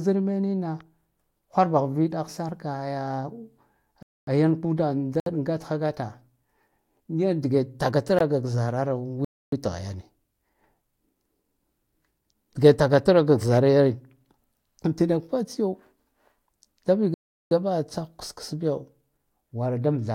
zir menin ra hwar bah gwi ɗah sar ka yan kuda habi thabb gat hagata yar dige takatraka k za raro witha yan dige takatraka ka zara yane an tinak fatsiyo da vigabaha tsahwa ksks biyo war da amthaha